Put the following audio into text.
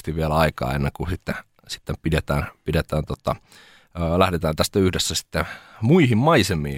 vielä aikaa ennen kuin sitten, sitten pidetään, pidetään tota, äh, lähdetään tästä yhdessä sitten muihin maisemiin,